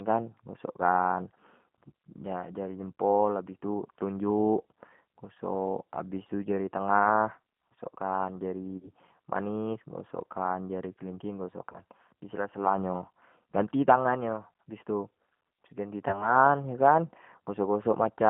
kan, gosok kan jari jempol habis tu jari telunjuk, habis tu jari tengah gosok kan, habis tu jari manis gosok kan, jari kelingkin gosok kan di sela-sela nyo ganti tangan nyo tu, habis ganti tangan yo kan, gosok-gosok macam